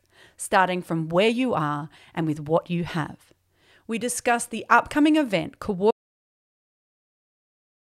starting from where you are and with what you have. We discuss the upcoming event coordinated